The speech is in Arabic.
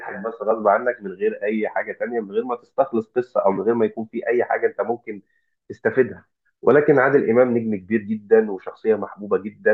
بس غصب عنك من غير أي حاجة تانية من غير ما تستخلص قصة أو من غير ما يكون في أي حاجة أنت ممكن تستفيدها ولكن عادل إمام نجم كبير جدا وشخصية محبوبة جدا